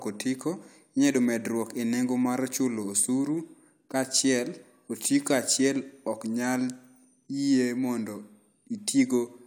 otiko inyalo yudo medruok enengo mar chulo osuru, ka achiel, otiko achiel ok nyal yie mondo itigo